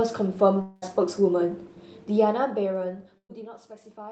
was confirmed spokeswoman Diana Baron who did not specify